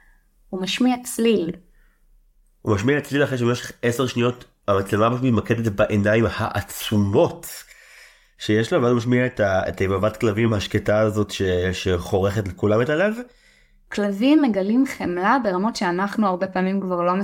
הוא משמיע צליל. הוא משמיע צליל אחרי שבמשך עשר שניות המצלמה ממקדת בעיניים העצומות שיש לו, ואז הוא משמיע את, היבבת כלבים השקטה הזאת ש, שחורכת לכולם את הלב. כלבים מגלים חמלה ברמות שאנחנו הרבה פעמים כבר לא